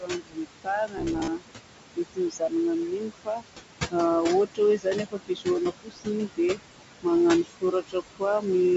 voatsirambin'ny tagnana. Dia tsy mijanona amin'iny fa ohatra hoe zany efa fisehoana fotsiny iny dia magnano soratra koa